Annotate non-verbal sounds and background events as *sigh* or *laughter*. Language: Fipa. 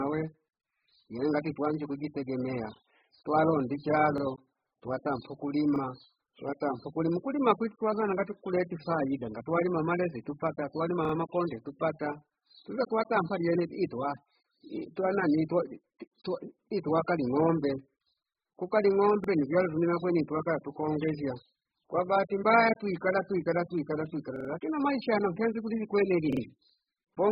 nawe yaengati tuwanji kujitegemea tuwalo ndichalo tuwata mpuku lima tuwata mpukuli mkulima wakwiti tuwaza nangati kukule kifaida ngatwali mamalezi itupata tuwali mama konde tupate tuza tuwata ampaliane ituwa *hesitation* tuwana ni tuwa *hesitation* tuwa lingombe kuka lingombe nivialo vinona nakweni nituaka tuko ngezia kwa bahati tuikala- tuikala- tuikala kino maisha yano twezi kulili kweneli *noise* ponga